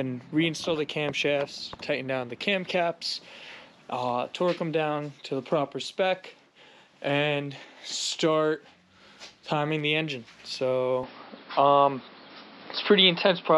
then reinstall the camshafts, tighten down the cam caps, uh, torque them down to the proper spec, and start timing the engine. So um, it's pretty intense